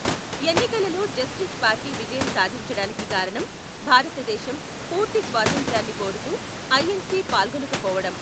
ఎన్నికలలో justice party విజయం సాధించడానికి కారణం భారతదేశం పూర్తి స్వాతంత్ర్యాన్ని కోరుతూ ఐఎన్సి పాల్గొనకపోవడం.